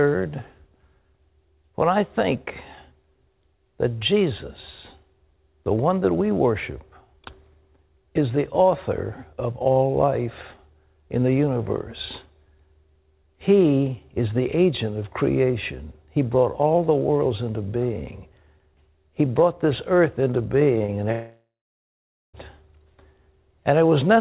stirred. When I think that Jesus, the one that we worship, is the author of all life in the universe. He is the agent of creation. He brought all the worlds into being. He brought this earth into being and it. And it was